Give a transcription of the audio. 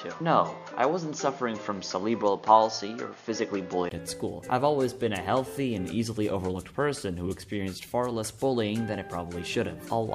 No, I wasn't suffering from cerebral palsy or physically bullied at school. I've always been a healthy and easily overlooked person who experienced far less bullying than it probably should have. A lot